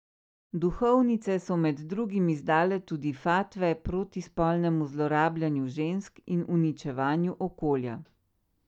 Duhovnice so med drugim izdale tudi fatve proti spolnemu zlorabljanju žensk in uničevanju okolja.